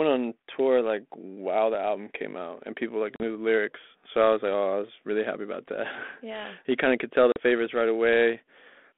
on tour like while the album came out, and people like knew the lyrics, so I was like, oh, I was really happy about that. Yeah, you kind of could tell the favorites right away.